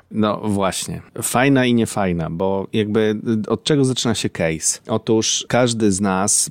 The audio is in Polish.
No właśnie, fajna i niefajna, bo jakby y, od czego zaczyna się case? Otóż każdy z nas